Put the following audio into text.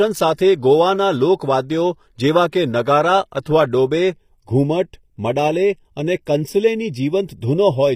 સાથે ગોવાનાં લોક વાદ્યો જેવા કે નગારા અથવા ડોબે, ઘુમટ, મડાલે અને કંસલેની જીવંત ધૂનો હોય